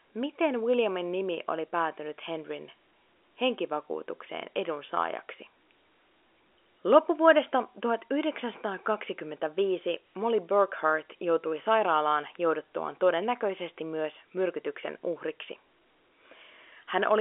miten Williamin nimi oli päätynyt Henryn henkivakuutukseen edunsaajaksi. Loppuvuodesta 1925 Molly Burkhart joutui sairaalaan jouduttuaan todennäköisesti myös myrkytyksen uhriksi. Hän oli